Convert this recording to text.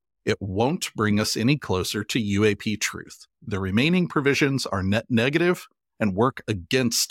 It won't bring us any closer to UAP truth. The remaining provisions are net negative and work against